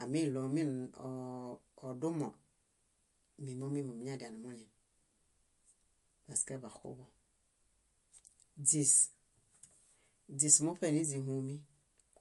Áminiɭo min odumo, mimo mími muñadianumulim, paske baxuḃom. Źís, źís muṗe níźihumin,